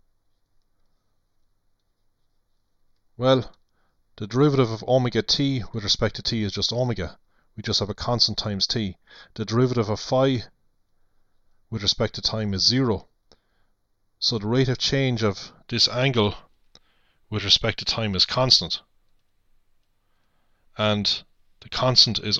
Well, the derivative of omega t with respect to t is just omega. We just have a constant times t. The derivative of phi with respect to time is zero. So the rate of change of this angle with respect to time is constant. And the constant is